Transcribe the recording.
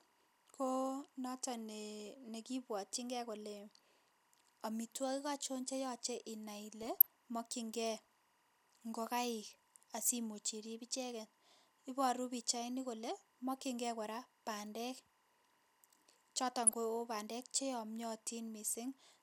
koo noton nekibwotchingee kole omitwogik ocho chenyolu inai ile mokchingee ingokaik asikobit imuch irib icheket, iboru pichaini kole mokchingee koraa bandek choton ko bandek cheyomiotin misink